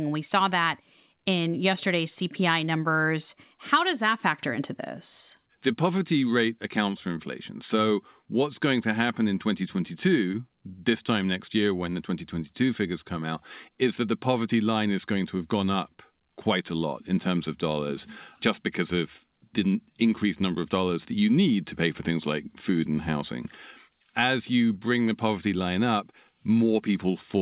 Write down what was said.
We saw that in yesterday's CPI numbers. How does that factor into this? The poverty rate accounts for inflation. So, what's going to happen in 2022, this time next year when the 2022 figures come out, is that the poverty line is going to have gone up quite a lot in terms of dollars just because of the increased number of dollars that you need to pay for things like food and housing. As you bring the poverty line up, more people